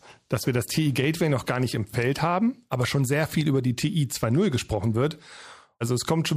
dass wir das TI e Gateway noch gar nicht im Feld haben, aber schon sehr viel über die TI e 2.0 gesprochen wird. Also es kommt schon